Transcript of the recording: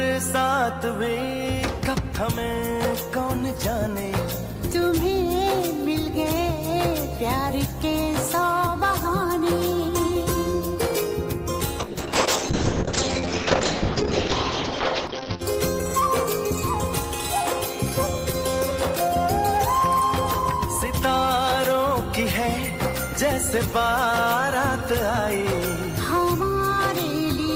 बरसात भी कब थमे कौन जाने तुम्हें मिल गए प्यार के सौ बहाने सितारों की है जैसे बारात आई हमारे